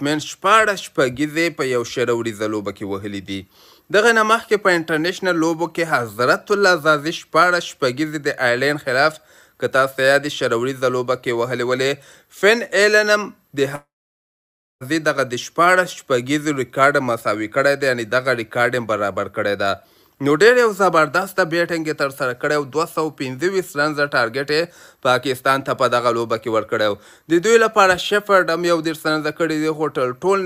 شپاړه شپږیزې په یو شره وریزه لوبه کې وهلي دي دغه نه مخکې په انټرنیشنل لوبو کې حضرت الله زازي شپاړه شپږیزې د آیرلینډ خلاف که تاسو یاد شروری زلوبه کې وهلې ولې فن ایلنم د زازي دغه د شپاړه شپږیز ریکارډ مساوي کړی دی یعنی دغه ریکارډ برابر کړی دی نو ډېر یو زبردسته بیټینګ یې ترسره کړی او دوه سوه پنځه ویشت رنزه ټارګټ یې پاکستان ته په دغه لوبه کې ورکړی و د دوی لپاره شفرډ هم یو دېرش رنزه کړي دي خو تر ټول